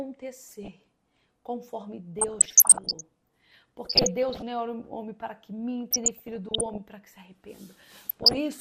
acontecer conforme Deus falou porque Deus não é homem para que minta, nem filho do homem para que se arrependa. Por isso,